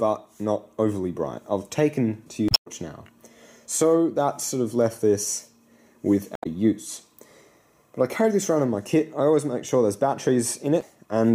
but not overly bright i've taken to torch now so that sort of left this without use but i carry this around in my kit i always make sure there's batteries in and